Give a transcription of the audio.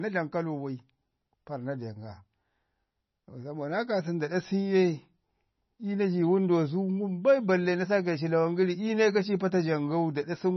na dlamu kalu bai parr na den ga. To sabo naa kaasən iyu ye naji wənduwa zoo ngum bai balle na sakeci laman gəri jiyu na ika ci ii pata jangau da ɗa sən